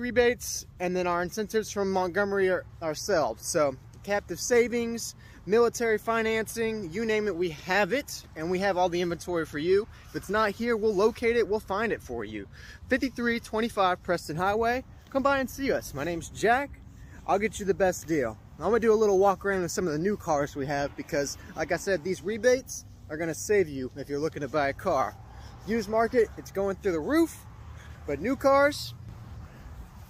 rebates and then our incentives from Montgomery ourselves. So captive savings, military financing, you name it, we have it, and we have all the inventory for you. If it's not here, we'll locate it, we'll find it for you. 5325 Preston Highway, come by and see us. My name's Jack, I'll get you the best deal. I'm gonna do a little walk around with some of the new cars we have because, like I said, these rebates are gonna save you if you're looking to buy a car used market, it's going through the roof. But new cars,